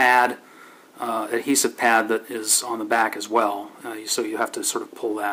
pad, uh, adhesive pad that is on the back as well, uh, so you have to sort of pull that,